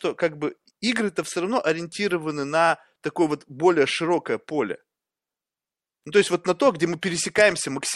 что как бы игры-то все равно ориентированы на такое вот более широкое поле. Ну, то есть вот на то, где мы пересекаемся